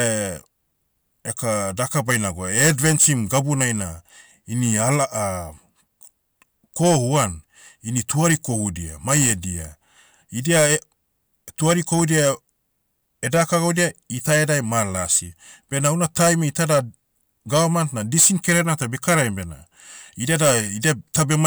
eka daka baina gwa, edvensim gabunai na, ini ala- kohu an. Ini tuari kohudia, mai edia. Idia eh, tuari kohudia, edaka gaudia, ita edai ma lasi. Bena una taimi itada, gavamant na disin kererena ta bekaraiam bena, idia da, idia, ita bemai